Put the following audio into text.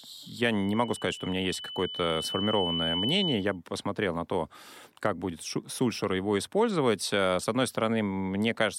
я не могу сказать, что у меня есть какое-то сформированное мнение. Я бы посмотрел на то, как будет Сульшер его использовать. Э, с одной стороны, мне кажется,